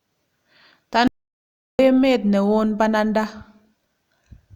emet ne won bananda